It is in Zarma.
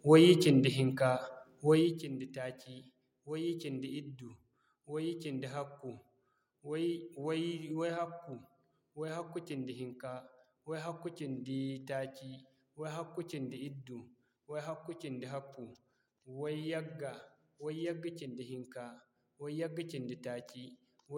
Way-ye cindi-hinka, way-ye cindi-taaci, way-ye cindi-iddu, way-ye cindi-hakku way-hakku. Way-hakku cindi-hinka, way-hakku cindi-taaci, way-hakku cindi-iddu, way-hakku cindi-hakku, way-yagga. Way-yagga cindi-hinka, way-yagga cindi-taaci,